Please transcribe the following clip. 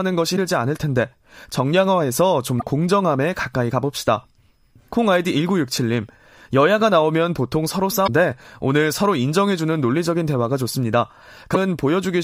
것이 힘들지 않을 텐데 정량화해서 좀 공정함에 가까이 가봅시다. 콩 아이디 1967님, 여야가 나오면 보통 서로 싸우는데 오늘 서로 인정해주는 논리적인 대화가 좋습니다. 당은 보여주기식